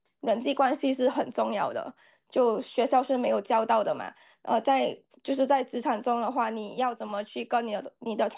人际关系是很重要的，就学校是没有教到的嘛。呃，在就是在职场中的话，你要怎么去跟你的你的